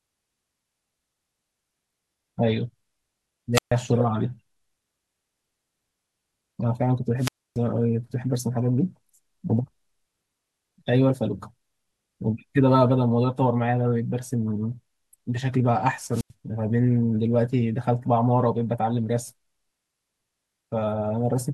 ايوه اللي الشرع دي انا فعلا كنت بحب زمان أوي، كنت بحب ارسم الحاجات دي وب- ايوه الفلوكه وبعد كده بقى بدأ الموضوع يتطور معايا بقى بقيت برسم بشكل بقى احسن ما بين دلوقتي دخلت بقى عماره وبقيت بتعلم رسم فانا الرسم